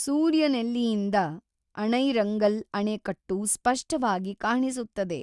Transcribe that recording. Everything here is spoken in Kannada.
ಸೂರ್ಯನೆಲ್ಲಿಯಿಂದ ಅಣೈರಂಗಲ್ ಅಣೆಕಟ್ಟು ಸ್ಪಷ್ಟವಾಗಿ ಕಾಣಿಸುತ್ತದೆ.